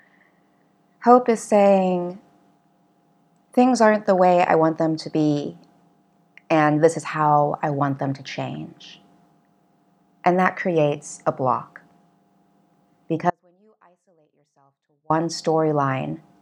Hope is saying, things aren't the way I want them to be, and this is how I want them to change. And that creates a block. Because one storyline,